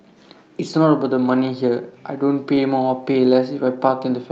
it's not about the money here I don't pay more or pay less if I park in the